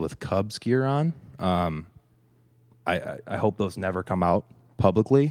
with Cubs gear on. Um, I, I, I hope those never come out publicly.